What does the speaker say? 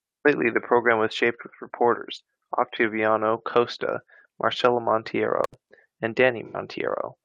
Lately, the program was shaped with reporters: Otaviano Costa, Marcela Monteiro and Dani Monteiro.